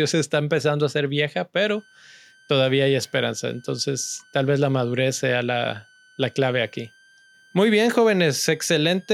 se está empezando a hacer vieja, pero todavía hay esperanza. Entonces, tal vez la madurez sea la, la clave aquí. Muy bien, jóvenes, excelente.